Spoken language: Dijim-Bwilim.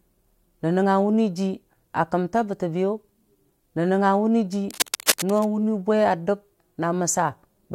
nən nəngnga wunijii a kəmta bətə biyu nən nəngnga wʊnijii no wunne be a dəm na məsa